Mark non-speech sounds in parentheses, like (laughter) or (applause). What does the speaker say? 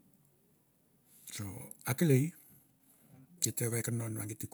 (noise) so okelei geit te ve konon va geit ta